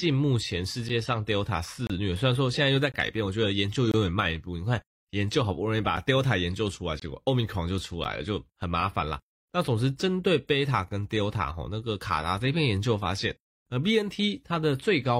近目前世界上 Delta 肆虐。虽然说现在又在改变，我觉得研究有点慢一步。你看，研究好不容易把 Delta 研究出来，结果 Omicron 就出来了，就很麻烦了。那总之，针对 Beta 跟 Delta 吼，那个卡达这片研究发现，呃，BNT 它的最高